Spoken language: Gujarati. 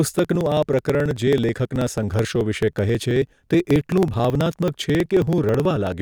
પુસ્તકનું આ પ્રકરણ જે લેખકના સંઘર્ષો વિશે કહે છે તે એટલું ભાવનાત્મક છે કે હું રડવા લાગ્યો